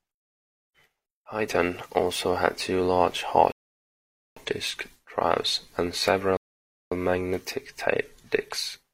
Titan also had two large hard-disk drives and several magnetic tape decks.